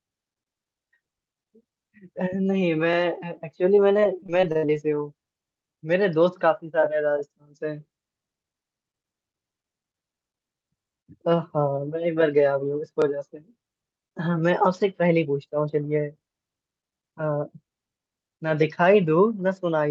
अरे नहीं मैं एक्चुअली मैंने मैं दिल्ली से हूँ मेरे दोस्त काफी सारे हैं राजस्थान से अ, हाँ मैं एक बार गया भी हूँ इस वजह से हाँ, मैं आपसे एक पहेली पूछता हूँ चलिए अ, ना दिखाई दूँ ना सुनाई